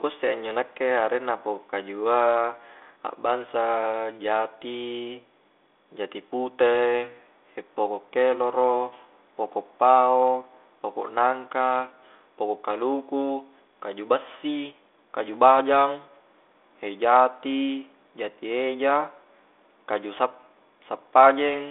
kusse a injo nakkea arenna poko' kajua akbangsa, jati, jati pute, ee poko' keloro, poko' pao, poko' nangka, poko' kaluku, kaju bassi, kaju bajang, ee jati, jati eja, kaju sap-sappajeng,